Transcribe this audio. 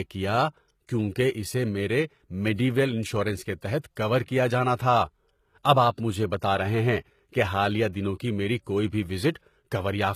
کیا کیونکہ اسے میرے میڈی ویل انشورنس کے تحت کور کیا جانا تھا۔ اب آپ مجھے بتا رہے ہیں کہ حالیہ دنوں کی میری کوئی بھی وزٹ کور